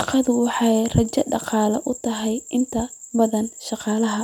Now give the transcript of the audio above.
Shaqadu waxay rajo dhaqaale u tahay inta badan shaqaalaha.